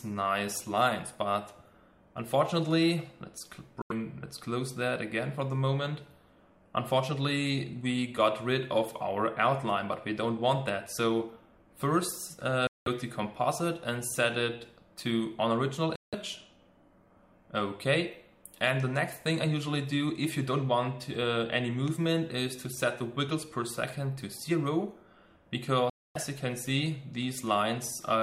nice lines, but unfortunately, let's bring, let's close that again for the moment. Unfortunately, we got rid of our outline, but we don't want that. So first uh, go to composite and set it to on original image. Okay. And the next thing I usually do if you don't want uh, any movement is to set the wiggles per second to zero because as you can see, these lines uh,